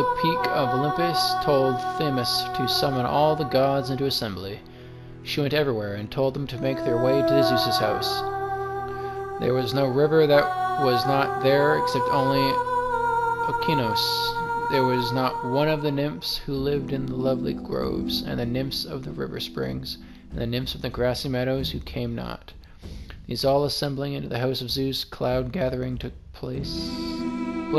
peak of Olympus, told Themis to summon all the gods into assembly. She went everywhere and told them to make their way to Zeus's house. There was no river that was not there except only Okeanos, there was not one of the nymphs who lived in the lovely groves, and the nymphs of the river springs, and the nymphs of the grassy meadows who came not. These all assembling into the house of Zeus, cloud gathering took place